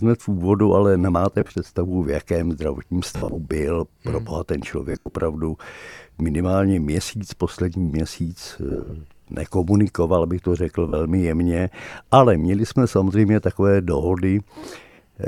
hned v úvodu, ale nemáte představu, v jakém zdravotním stavu byl pro hmm. boha ten člověk opravdu minimálně měsíc, poslední měsíc eh, nekomunikoval, bych to řekl velmi jemně, ale měli jsme samozřejmě takové dohody,